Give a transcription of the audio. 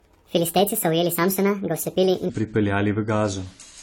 Filistejci so ujeli Samsona, ga oslepili in pripeljali v Gazo.